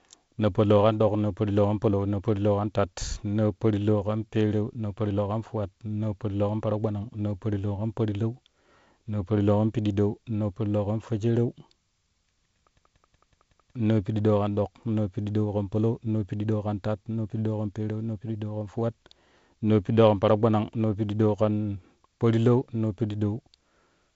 Naa parlau kan dok naa parlau kan palau naa parlau kan tat naa parlau kan pereu naa parlau kan fuwat naa parlau kan paragbanang naa parlau kan parlau naa parlau kan pididou naa parlau kan fwejereu naapididou kan dok naapididou kan palau naapididou kan tat naapididou kan pereu naapididou kan fuwat naapididou kan paragbanang naapididou kan parlau naapididou